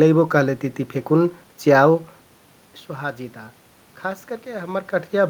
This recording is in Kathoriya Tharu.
मिलैबो कहलेतिति फेकुन च्याउ सोहाजिता । खास करके हम्मर कठरिया